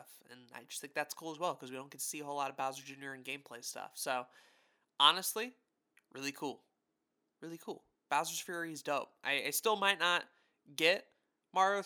and I just think that's cool as well because we don't get to see a whole lot of Bowser Jr. and gameplay stuff. So honestly, really cool, really cool. Bowser's Fury is dope. I, I still might not get Mario